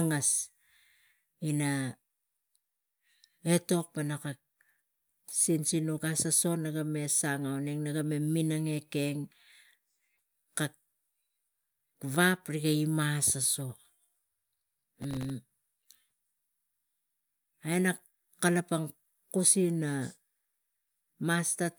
ina etok lo kak sin sinuk asasaro e sang auneng, naga me minang ekeng kek vap riga minang asaso e nak kalapang kusi na masta